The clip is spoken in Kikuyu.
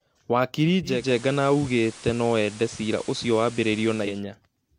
Wakiri Njegena augete nũ ende cira ũcio wambĩrĩrio naihenya